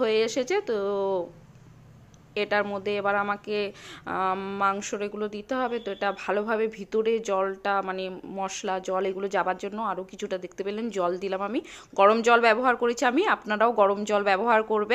হয়ে এসেছে তো এটার মধ্যে এবার আমাকে মাংসর এগুলো দিতে হবে তো এটা ভালোভাবে ভিতরে জলটা মানে মশলা জল এগুলো যাবার জন্য আরও কিছুটা দেখতে পেলেন জল দিলাম আমি গরম জল ব্যবহার করেছি আমি আপনারাও গরম জল ব্যবহার করবেন